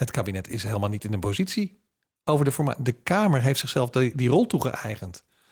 Het kabinet is helemaal niet in een positie over de formatie. De Kamer heeft zichzelf die, die rol toegeëigend.